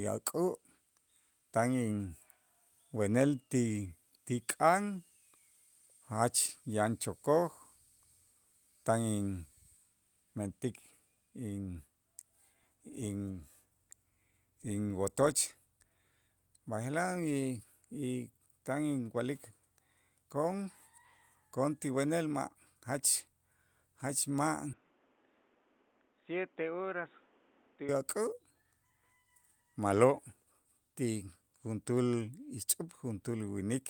ak'ä' tan inwenel ti- ti k'an jach yan chokoj, tan inmentik in- in- inwotoch, b'aje'laj y y tan inwa'lik ko'on, ko'on ti wenel ma' jach jach ma' siete horas ti ak'ä' ma'lo' ti juntuul ixch'up juntuul winik.